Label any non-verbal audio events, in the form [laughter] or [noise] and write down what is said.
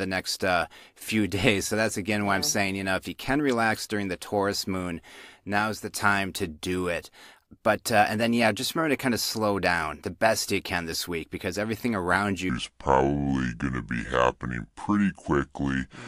the next uh, few [laughs] days so that's again why yeah. i'm saying you know if you can relax during the taurus moon now's the time to do it but uh, and then yeah just remember to kind of slow down the best you can this week because everything around you is probably going to be happening pretty quickly